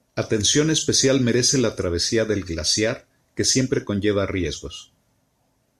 Atención especial merece la travesía del glaciar, que siempre conlleva riesgos.